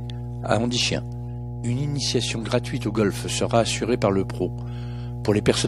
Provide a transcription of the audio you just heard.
à Andichien. Une initiation gratuite au golf sera assurée par le pro pour les personnes